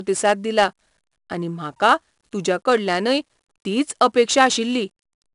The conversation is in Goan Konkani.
प्रतिसाद दिला आनी म्हाका तुज्या कडल्यानय तीच अपेक्षा आशिल्ली.